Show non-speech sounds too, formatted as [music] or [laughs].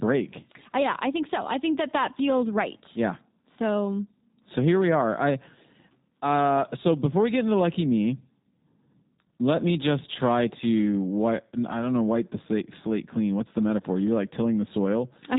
break. Uh, yeah, I think so. I think that that feels right. Yeah. So. So here we are. I. Uh, so before we get into Lucky Me, let me just try to wipe. I don't know, wipe the slate, slate clean. What's the metaphor? You're like tilling the soil. [laughs]